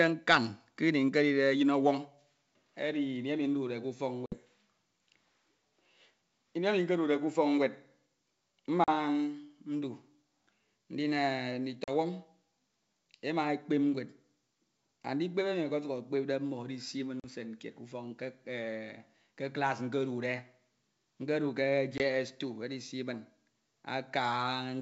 nkqn kini nkedide eyin omoọñ, edi ini emi ndude ke ufọk nwed, lri emi nkedude ke ufok nwedi, mma ndu ndin nditoñwọñ ema ekpep nwed. Andikpep emi ekesuk ekpepde mmo usen kied ke class nkedude. Nkedu ke Js 2 edisi min aka